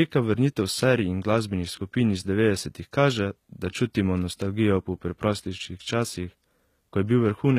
Velika vrnitev serij in glasbenih skupin iz devetdesetih kaže, da čutimo nostalgijo po preprostejših časih, ko je bil vrhunec